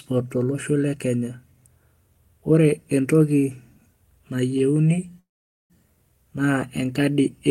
tolosho le Kenya ore entoki nayieuni na enkadi